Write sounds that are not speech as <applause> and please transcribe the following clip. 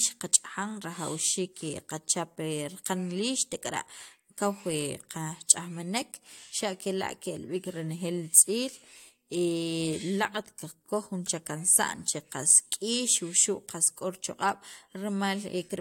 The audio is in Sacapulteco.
qach'ajan rajawxiik <hesitation> qachap raqan liix tek'ara' kaw qaajch'ajminek xa' kela' ke'l b'iik renejeel tz'iil <hesitation> laaq't qakoj jun chakansa'n che qas k'iix wuxu' qas k'o richoq'a'b rimal <hesitation>